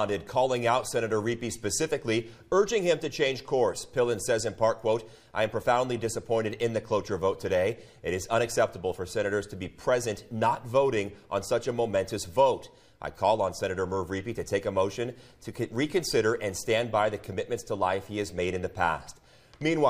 calling out Senator Riepe specifically, urging him to change course. Pillen says in part, quote, I am profoundly disappointed in the cloture vote today. It is unacceptable for senators to be present not voting on such a momentous vote. I call on Senator Merv Riepe to take a motion to reconsider and stand by the commitments to life he has made in the past. Meanwhile,